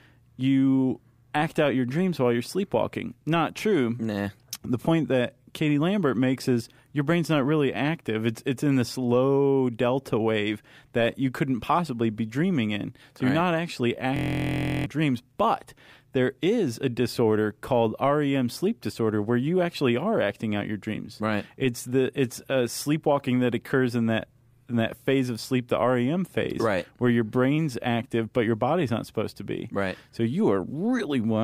you act out your dreams while you're sleepwalking. Not true. Nah. The point that Katie Lambert makes is your brain's not really active. It's it's in this low delta wave that you couldn't possibly be dreaming in. So you're not actually acting dreams, but there is a disorder called REM sleep disorder where you actually are acting out your dreams. Right. It's the it's a uh, sleepwalking that occurs in that in that phase of sleep, the REM phase, right. where your brain's active but your body's not supposed to be. Right. So you are really wound